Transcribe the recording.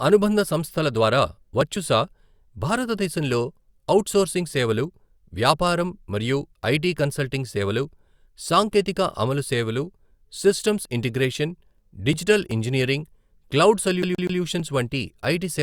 అనుబంధ సంస్థల ద్వారా వర్చుసా భారతదేశంలోఔట్ సోర్సింగ్ సేవలు, వ్యాపారం మరియు ఐటి కన్సల్టింగ్ సేవలు, సాంకేతిక అమలు సేవలు, systems integration, digital engineering, cloud solutions వంటి ఐటి